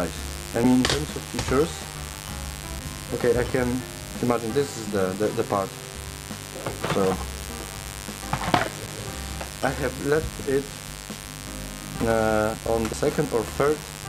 nice. I mean, in terms of features, okay, I can imagine this is the, the, the part. So, I have left it uh, on the second or third